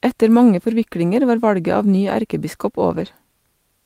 Etter mange forviklinger var valget av ny erkebiskop over.